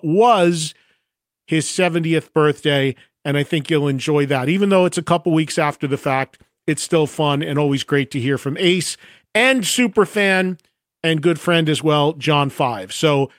was his 70th birthday. And I think you'll enjoy that. Even though it's a couple weeks after the fact, it's still fun and always great to hear from Ace and super fan and good friend as well, John Five. So